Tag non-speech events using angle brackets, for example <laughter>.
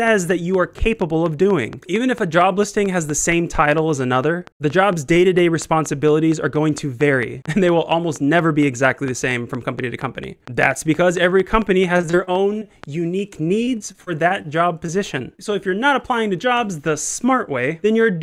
that you are capable of doing. Even if a job listing has the same title as another, the job's day-to-day responsibilities are going to vary <laughs> and they will almost never be exactly the same from company to company. That's because every company has their own unique needs needs for that job position. So if you're not applying to jobs the smart way, then you're